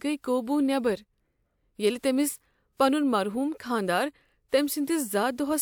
گٔیہِ قوبو نٮ۪بر ییٚلہِ تٔمس پنن مرحوٗم خاندار تٔمۍ سٕنٛدِس زا دۄہس